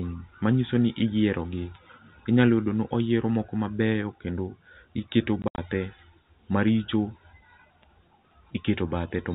manyiso ni iyierogi. Inyalo yudoni oyiero moko mabeyo kendo iketo bathe. Maricho iketo bathe, to